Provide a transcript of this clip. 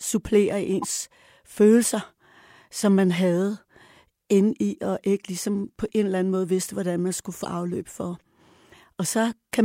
supplere ens følelser, som man havde ind i, og ikke ligesom på en eller anden måde vidste, hvordan man skulle få afløb for. Og så kan